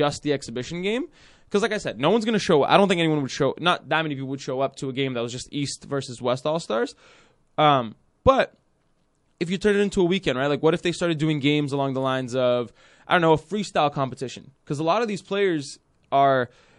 just the exhibition game, because like I said, no one's gonna show. I don't think anyone would show. Not that many people would show up to a game that was just East versus West All Stars. Um, but if you turn it into a weekend, right? Like, what if they started doing games along the lines of I don't know a freestyle competition? Because a lot of these players are,